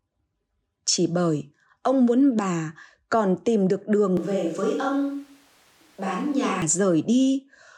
chỉ bởi ông muốn bà còn tìm được đường về với ông bán nhà rời đi